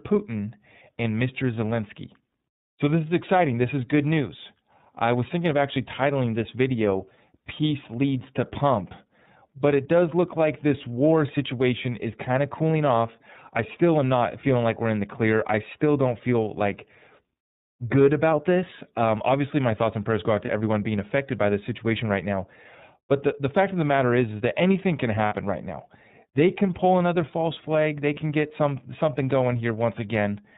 Putin and Mr. Zelensky. So, this is exciting. This is good news. I was thinking of actually titling this video Peace Leads to Pump, but it does look like this war situation is kind of cooling off. I still am not feeling like we're in the clear. I still don't feel like good about this. Um, obviously, my thoughts and prayers go out to everyone being affected by this situation right now. But the, the fact of the matter is, is that anything can happen right now. They can pull another false flag. They can get some something going here once again.